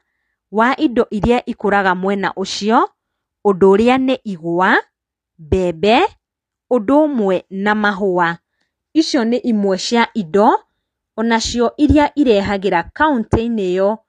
wa indo ĩrĩa ĩkũraga mwena ũcio ũndũ ũrĩa nĩ igwa, mbembe ũndũ ũmwe na mahũa icio nĩ ĩmwe cia indo onacio iria irehagĩra kauntĩ-inĩ ĩyo